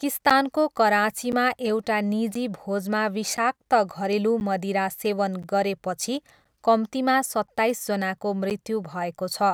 पाकिस्तानको कराँचीमा एउटा निजी भोजमा विषाक्त घरेलु मदिरा सेवन गरेपछि कम्तीमा सत्ताइसजनाको मृत्यु भएको छ।